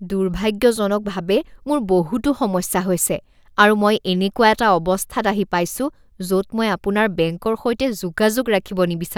দুৰ্ভাগ্যজনকভাৱে মোৰ বহুতো সমস্যা হৈছে আৰু মই এনেকুৱা এটা অৱস্থাত আহি পাইছো য'ত মই আপোনাৰ বেংকৰ সৈতে যোগাযোগ ৰাখিব নিবিচাৰোঁ